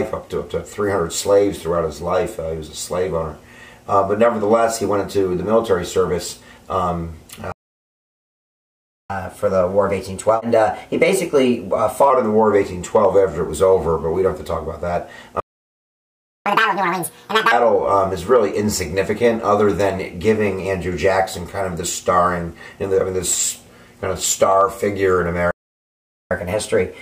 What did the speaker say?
up to, up to 300 slaves throughout his life. Uh, he was a slave owner. Uh, but nevertheless, he went into the military service um, uh, for the War of 1812. And uh, he basically uh, fought in the War of 1812 after it was over, but we don't have to talk about that. Um, in the Battle of New Orleans. And that battle um, is really insignificant other than giving Andrew Jackson kind of the starring, you know, I mean, this kind of star figure in American history.